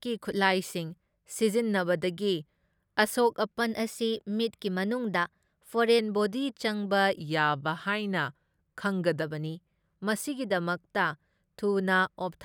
ꯈꯨꯠꯂꯥꯏꯁꯤꯡ ꯁꯤꯖꯤꯟꯅꯕꯗꯒꯤ ꯑꯁꯣꯛ ꯑꯄꯟ ꯑꯁꯤ ꯃꯤꯠꯀꯤ ꯃꯅꯨꯡꯗ ꯐꯣꯔꯦꯟ ꯕꯣꯗꯤ ꯆꯪꯕ ꯌꯥꯕ ꯍꯥꯏꯅ ꯈꯪꯒꯗꯕꯅꯤ, ꯃꯁꯤꯒꯤꯗꯃꯛꯇ ꯊꯨꯅ